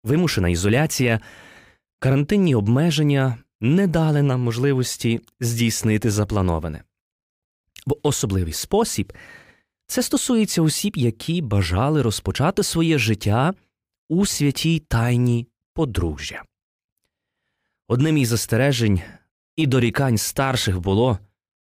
вимушена ізоляція, карантинні обмеження не дали нам можливості здійснити заплановане. В особливий спосіб це стосується осіб, які бажали розпочати своє життя у святій тайні подружжя. Одним із застережень і дорікань старших було